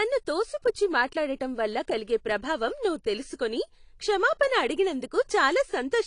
నన్ను తోసిపుచ్చి మాట్లాడటం వల్ల కలిగే ప్రభావం నువ్వు తెలుసుకొని, క్షమాపణ అడిగినందుకు చాలా సంతోషంగా